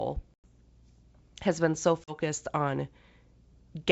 whole, has been so focused on